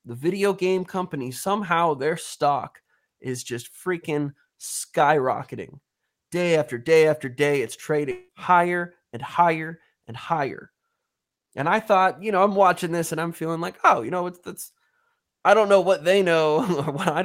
The video game company, somehow their stock is just freaking skyrocketing. Day after day after day, it's trading higher and higher and higher. And I thought, you know, I'm watching this and I'm feeling like, oh, you know, it's that's I don't know what they know or what I